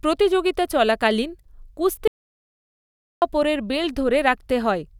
প্রতিযোগিতা চলাকালীন, কুস্তিগীরদের অপরের বেল্ট ধরে রাখতে হয়।